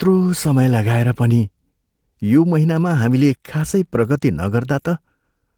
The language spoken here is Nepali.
समय लगाएर पनि यो महिनामा हामीले खासै प्रगति नगर्दा त